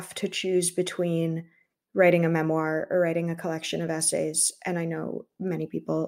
to choose between writing a memoir or writing a collection of essays and I know many people